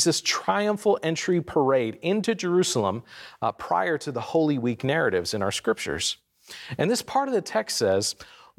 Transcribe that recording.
triumphal entry parade into Jerusalem uh, prior to the Holy Week narratives in our scriptures. And this part of the text says,